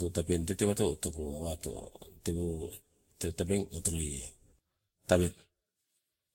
oto tabeng tee tewato otoko awato tewo tee tabeeng otoloie. Tabeng.